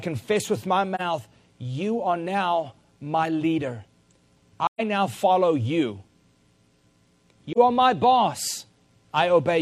confess with my mouth, you are now my leader. I now follow you. You are my boss. I obey